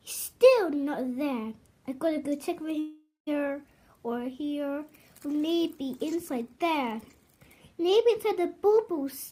he's still not there. I gotta go check for him here or here. Maybe inside there. Maybe inside the boo-boo